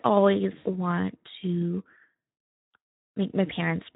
always want to make my parents